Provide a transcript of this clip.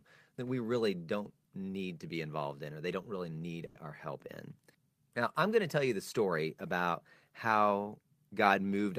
that we really don't need to be involved in or they don't really need our help in. Now, I'm going to tell you the story about how God moved